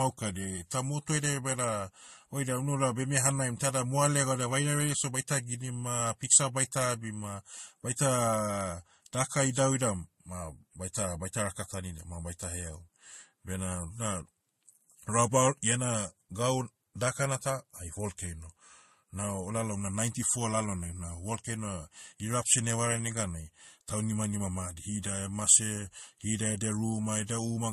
aukadia. Ta motu ediai beda, oida unuda bemia hanaim teda moale gaudia vairavairai so baita ginim ma, piksa baita abim ma, baita, daka idauidaum, ma, baita- baita rakatanidiam ma baita heau. Bena na, rabaul, iena, gau, dakana ta, hai volcano. Na olalom na ninety four lalonai na volcano, eruption evara neganai, taunimanima madi hida emase, hida edia ruma edia uma